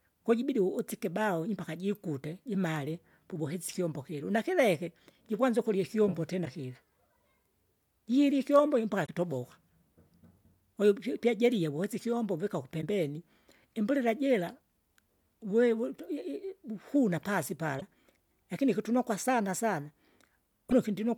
kopjibidi usike baho nyimpaka jikute, jimale povuhise ikyombo kira, unakireke jikwanza ikyombo tena kira, jirya ikyombo impaka kitoboka. Kwahiyo pya jirie wosi ikyombo vika kupembeni, imbolele jira uvewu utoiyei buhuna pasi pala, lakini kutunokwa sana sana sana, unuki ndinokwa